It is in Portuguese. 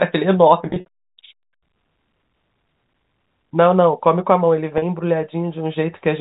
ele é enorme. Não, não, come com a mão. Ele vem embrulhadinho de um jeito que a